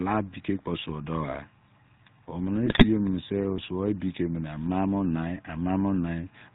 la bike kpo suo dogha omene epie menese osuoyi bikemene ama mona amamonai